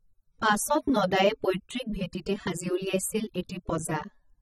পাছত নদায়ে পৈতৃক ভেটিতে সাজি উলিয়াইছিল এটি পঁজা